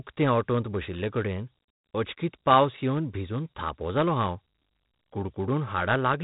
उकते ऑटोंत बशिल्लेकेडन अचकीत पावस येवन भिजून थापो जालों हांव. कुडकुडून हाडां लागलीं